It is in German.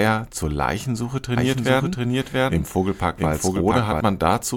Geier zur Leichensuche trainiert werden? Im Vogelpark Walsrode hat man dazu